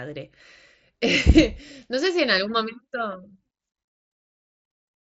madre. No sé si en algún momento...